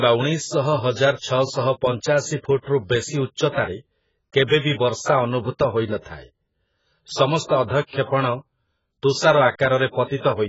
ଉଣେଇଶ ଶହ ହଜାର ଛଅଶହ ପଞ୍ଚାଶି ଫୁଟ୍‌ରୁ ବେଶୀ ଉଚ୍ଚତାରେ କେବେ ବି ବର୍ଷା ଅନୁଭୂତ ହୋଇନଥାଏ, ସମସ୍ତ ଅଧଃକ୍ଷେପଣ ତୁଷାର ଆକାରରେ ପତିତ